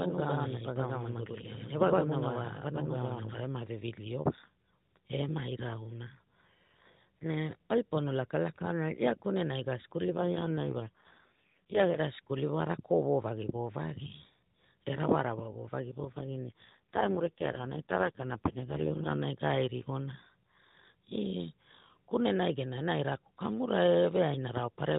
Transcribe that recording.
vanuga aonai pagama maguli aonai ewaguna wa vanuga aona wa ema vevilio wa e ema irauna ne oi pono laka laka aunai ia kunenai ga skuli wai aunai wa ia gera skuli wa rako vo vagi vo vagi e raawarawa vo vagi vo vagi ne taimu rekeara tarakana pere ga leana genai ga ai rigona. kunnai genai enai rako kanara e voveaina raupara